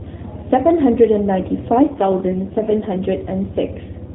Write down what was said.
seven hundred ninety five thousand seven hundred and six